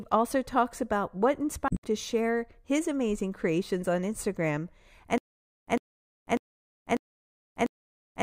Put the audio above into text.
also talks about what inspires to share his amazing creations on Instagram and